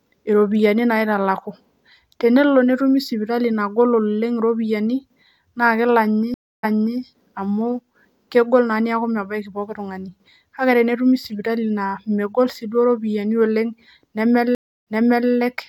iropiani naitalaku Tenelo netumi sipitali nagol oleng' iropiani naa kilanyi amu kegol naa niaku mebaki pooki tungani kake tenetumi sipitali naa megol siiduo iropiani oleng' nemelelek